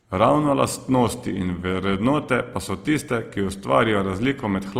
Ravno lastnosti in vrednote pa so tiste, ki ustvarijo razliko med